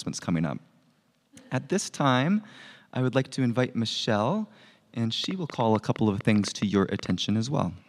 coming up. At this time, I would like to invite Michelle, and she will call a couple of things to your attention as well.